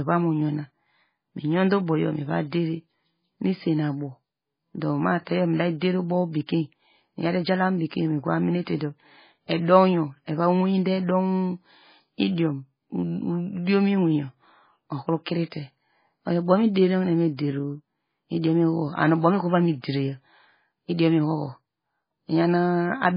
ova mouyouna, miyunde uboyo miva dere nu esiabo do ma te yor mi da der ubow bekein, miyate yalam bekein miva menete do eva weide edu idiom yor udiom iwinyor okro krete oyo ubow miderino kuno evame der idiom ihoho okomiva mederaya idiom ihoho iyan